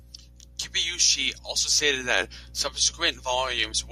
Kibuishi also stated that subsequent volumes would